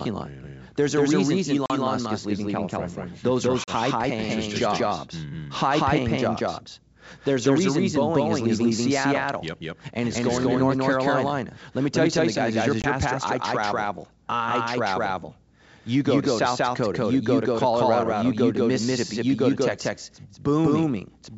lot. Man. There's a reason Elon Musk is leaving California. Those are high paying jobs. Hmm. High paying jobs. There's a reason Boeing is leaving Seattle. Yep. And it's going to North Carolina. Let me tell you something, guys. As your pastor, I travel. I travel. You go to South Dakota, you go to Colorado, you go to Mississippi, you go to Texas. It's booming. It's